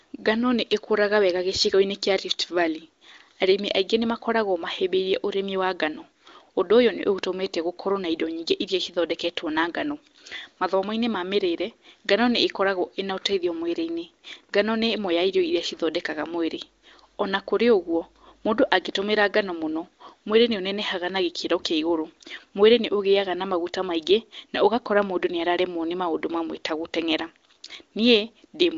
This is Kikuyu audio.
Ngano nĩ ĩkũraga wega gĩcigo-inĩ kĩa Rift Valley, arĩmi aingĩ nĩ makoragwo mahĩbĩrie ũrĩmi wa ngano, ũndũ ũyũ nĩ ũtũmĩte gũkorwo na indo nyingĩ iria cithondeketwo na ngano, mathomo-inĩ ma mĩrĩre, ngano nĩ ĩkoragwo ĩna ũteitnhio mwĩrĩ-inĩ, ngano nĩmwe yario iria cithondekaga mwĩrĩ, ona kũrĩ ũguo, mũndũ angĩtũmĩra ngano mũno, mwĩrĩ nĩũneneha nagĩkĩro kĩa gũrũ, mwĩrĩ nĩ ũgĩaga na maguta maingĩ, nogakora mũndũ nĩ araremwo nĩ maũndũ mamwe ta gũtengera, niĩ